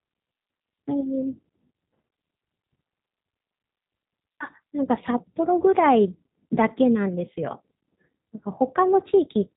えーなんか札幌ぐらいだけなんですよ。なんか他の地域行っ